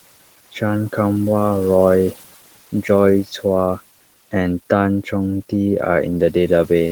Chan Kum Wah Roy Joi Chua and Tan Choh Tee are in the database